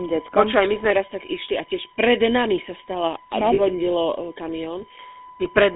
deckom. Počúaj, my sme raz tak išli a tiež pred nami sa stala a no. vyhodilo e, kamión. My pred